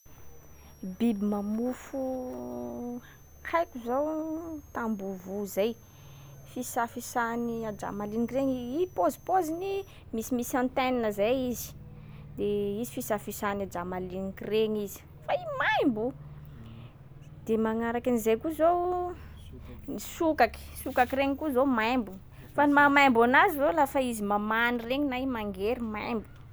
Biby mamofo haiko zao, tambovo zay. Fisafisahan'ny ajà maliniky regny i paozipaoziny, misimisy antenne zay izy. De izy fisafisahan'ny ajà maliniky regny izy, fa i maimbo! De magnaraky an’izay koa zao, ny sokaky. Sokaky regny koa zao maimbo, fa ny mahamaimbo anazy zao lafa izy mamagny regny na i mangery, maimbo.